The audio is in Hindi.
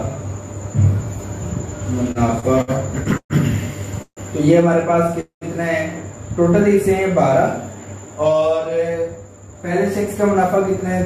मुनाफा तो ये हमारे पास कितने हैं टोटल इसे हैं बारह और पहले शख्स का मुनाफा कितना है